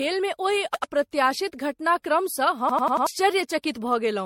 खेलमें ओहि अप्रत्याशित घटनाक्रम सँ हम आश्चर्यचकित भऽ गेलहुँ।